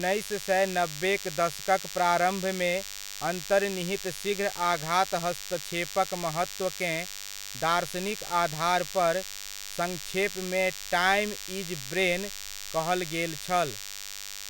उन्नैस सए नब्बेक दशकक प्रारभमे, अन्तर्निहित शीघ्र आघात हस्तक्षेपक महत्वकेँ दार्शनिक आधार पर संक्षेपमे 'टाइम इज ब्रेन !' कहल गेल छल।